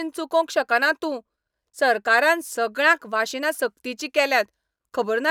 चुकोवंक शकना तूं. सरकारान सगळ्यांक वाशिनां सक्तीचीं केल्यांत, खबर